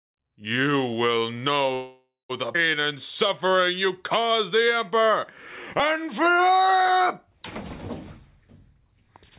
You will know the pain and suffering you caused the Emperor, and for